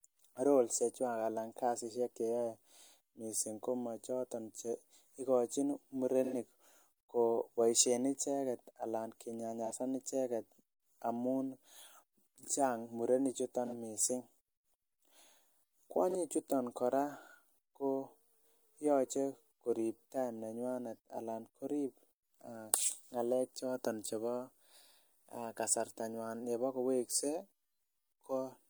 roles chechwak alan kasisiek cheyoe missing ko mo choton cheigochin murenik koboisien icheget alan kinyanyasan icheget amun chang' murenik chuton missing, kwonyichuton kora koyoche koriib time nenywanet alan koriib ng'alek choton chebo kasartanywan yebokowekse konai